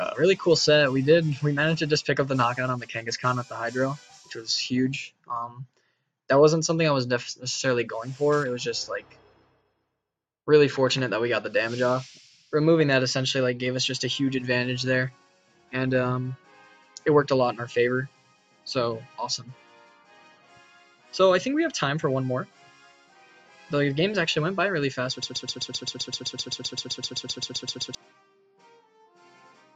really cool set. We did, we managed to just pick up the knockout on the Kangaskhan at the Hydro, which was huge. Um, that wasn't something I was necessarily going for. It was just like really fortunate that we got the damage off. Removing that essentially like gave us just a huge advantage there, and um, it worked a lot in our favor. So awesome. So I think we have time for one more. The games actually went by really fast, which